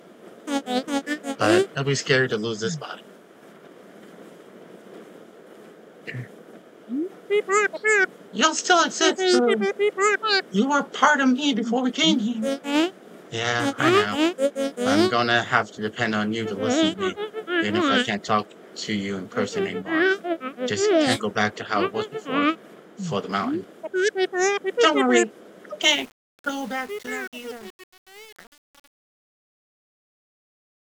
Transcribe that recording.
But I'll be scared to lose this body. You'll still exist. You were part of me before we came here. Yeah, I know. I'm gonna have to depend on you to listen to me, even if I can't talk to you in person anymore. Just can't go back to how it was before, for the mountain. Don't worry. Okay go back to that either. I really want us to work together from now on.